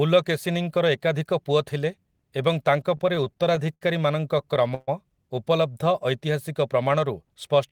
ପୁଲକେଶୀନୀଙ୍କର ଏକାଧିକ ପୁଅ ଥିଲେ ଏବଂ ତାଙ୍କ ପରେ ଉତ୍ତରାଧିକାରୀମାନଙ୍କ କ୍ରମ, ଉପଲବ୍ଧ ଐତିହାସିକ ପ୍ରମାଣରୁ, ସ୍ପଷ୍ଟ